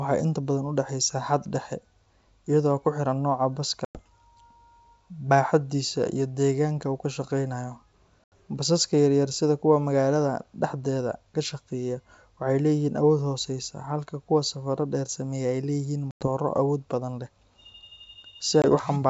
waxay inta badan u dhaxaysaa xad dhexe, iyadoo ku xiran nooca baska, baaxaddiisa, iyo deegaanka uu ka shaqeynayo. Basaska yar-yar sida kuwa magaalada dhexdeeda ka shaqeeya waxay leeyihiin awood hooseysa, halka kuwa safarro dheer sameeya ay leeyihiin matooro awood badan leh si ay u